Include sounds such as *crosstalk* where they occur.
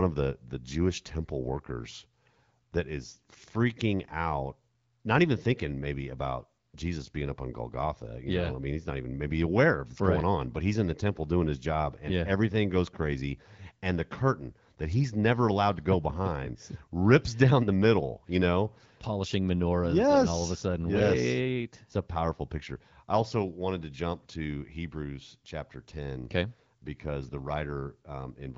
of the the Jewish temple workers that is freaking out, not even thinking maybe about Jesus being up on Golgotha. You yeah. know, I mean, he's not even maybe aware of what's right. going on, but he's in the temple doing his job and yeah. everything goes crazy. And the curtain that he's never allowed to go behind *laughs* rips down the middle, you know? Polishing menorahs yes. and all of a sudden, yes. wait. It's a powerful picture. I also wanted to jump to Hebrews chapter 10. Okay. Because the writer um, in